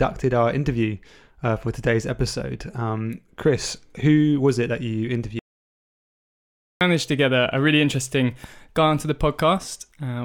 conducted our interview uh, for today's episode. Um, Chris, who was it that you interviewed? managed to get a, a really interesting guy onto the podcast. Uh,